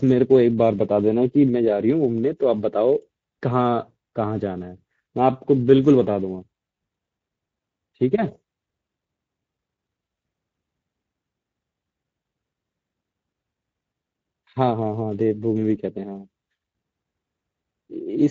मेरे को एक बार बता देना कि मैं जा रही हूँ घूमने तो आप बताओ कहाँ कहाँ जाना है मैं आपको बिल्कुल बता दूंगा ठीक है हाँ हाँ हाँ देवभूमि भी कहते हैं हाँ